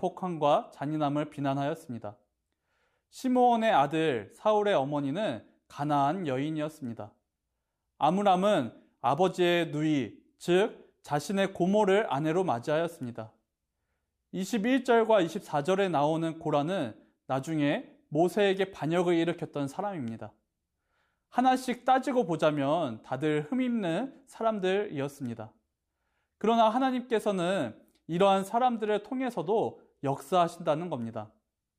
난폭함과 잔인함을 비난하였습니다. 시므온의 아들 사울의 어머니는 가나안 여인이었습니다. 아므람은 아버지의 누이, 즉 자신의 고모를 아내로 맞이하였습니다. 21절과 24절에 나오는 고라는 나중에 모세에게 반역을 일으켰던 사람입니다. 하나씩 따지고 보자면 다들 흠 있는 사람들이었습니다. 그러나 하나님께서는 이러한 사람들을 통해서도 역사하신다는 겁니다.